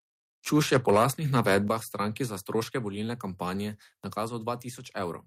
Čuš je po lastnih navedbah stranki za stroške volilne kampanje nakazal dva tisoč evrov.